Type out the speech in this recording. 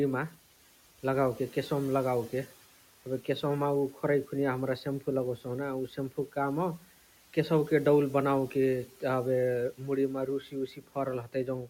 मुणिमा लगावके केसवमा लगावके । एबे केसवमा उअ खोरइ खुनिया हमरा सेम्फु लगोसहुन उ सेम्फु काम केसवके डउल बनवोके अबे मुणिमा रुशी फरल हतइ जौ